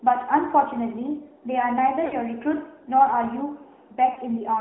but unfortunately they are neither your recruits nor are you back in the